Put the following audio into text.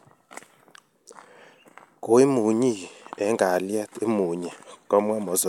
"Kooimunyii eng' kaalyeet�imuunyi" Komwaa